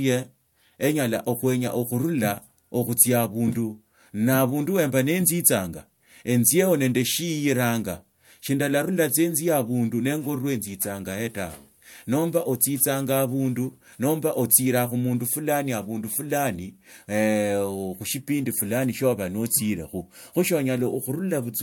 sia enyala okhuenya khurala okhutsia abundu aa abundu we mba ninzitsanga enzieyo shiharanga shindararulattsa manzia abundu nengorwe enzitsanga hena tawe nomba otsitsanga abundu nomba otsiraa khumundu fulani anandu fulani khushipindi fulani shiabaa notsirekha kho soonyala okhurura bustswa